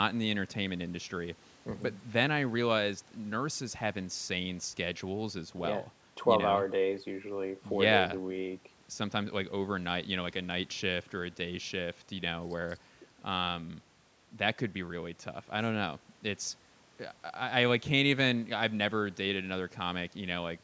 in the entertainment industry. Mm-hmm. But then I realized nurses have insane schedules as well. Yeah. 12 you know? hour days, usually four yeah. days a week. Sometimes like overnight, you know, like a night shift or a day shift, you know, where um, that could be really tough. I don't know. It's, I, I like can't even, I've never dated another comic, you know, like